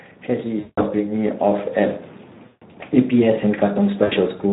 Hessie dropping Me off At A P S N Katong Special School